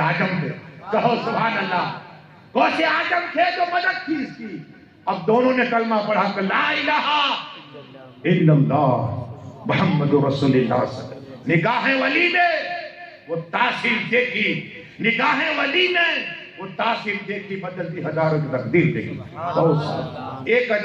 آجم تھے کہو سبحان اللہ غوث آجم تھے تو مدد تھی اس کی اب دونوں نے کلمہ پڑھا کہ لا الہ الا اللہ محمد رسول اللہ صلی اللہ نگاہ ولی میں وہ تاثیر دیکھی ولی وہ تاثیر دیکھتی بدلتی ہزاروں کی تقدیر ایک ہزار